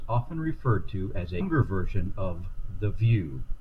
often referred to as a "younger version of "The View".